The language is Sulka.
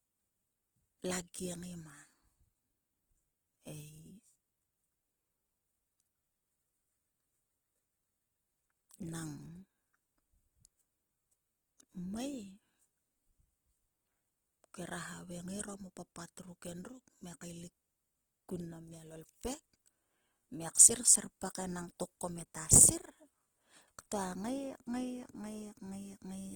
la lienage mang ei khera havaing ngai orom o papat ruk endruk. Miak kaelik kun mnam mia lo ipak. miak sir serpak tok enangtok ko miak ktua sir knga. ngai. ngai